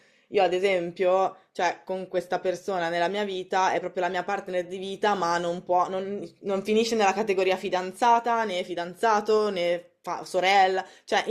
Io, ad esempio, cioè, con questa persona nella mia vita è proprio la mia partner di vita, ma non può, non, non finisce nella categoria fidanzata, né fidanzato, né fa- sorella, cioè